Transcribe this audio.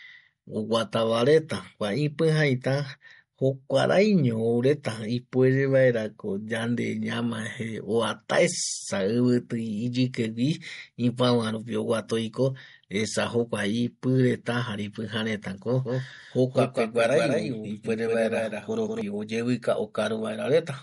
oguatavareta kua ipijaita jokua raeño ou reta ipuere vaera ko yande ñamae je uataesa ibiti iyike gui ipaua rupi oguata oiko esa jokua ipi reta jare ipija reta ko jokua peguarai ou ipuere vaera jokoropi oyebika okaruvaera reta